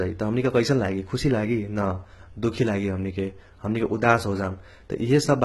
जाइ त हमनीके कैसन लागि खुसी लागि न दुखी लागि हमनीके । हमनीके उदास होजाम, त इहेसब